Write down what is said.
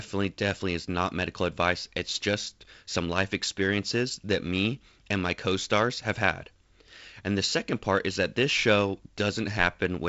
definitely, definitely is not medical advice. It's just some life experiences that me and my co stars have had. And the second part is that this show doesn't happen